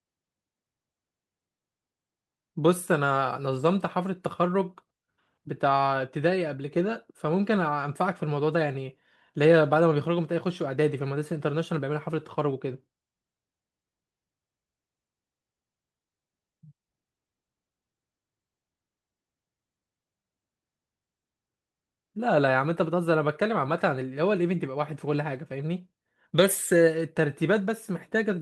بص انا نظمت حفلة التخرج بتاع ابتدائي قبل كده فممكن انفعك في الموضوع ده يعني اللي هي بعد ما بيخرجوا من ابتدائي يخشوا اعدادي في المدارس الانترناشونال بيعملوا حفلة تخرج وكده لا لا يا عم انت بتهزر انا بتكلم عامة عن اللي هو الايفنت يبقى واحد في كل حاجة فاهمني بس آه، الترتيبات بس محتاجة